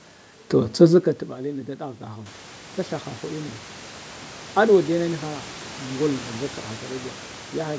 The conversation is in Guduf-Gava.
toh tsazuka thabane nda da bahu tsathaha hadine audwa diyana neha ngul ngakaha kadde nbe yakhayu